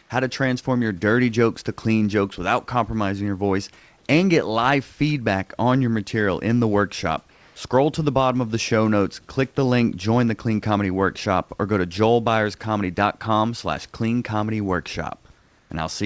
how to transform your dirty jokes to clean jokes without compromising your voice, and get live feedback on your material in the workshop, scroll to the bottom of the show notes, click the link, join the Clean Comedy Workshop, or go to joelbyerscomedy.com slash clean comedy workshop. And I'll see